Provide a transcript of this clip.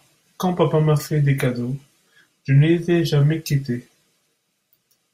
quand papa m'a fait des cadeaux, je ne les ai jamais quêtés.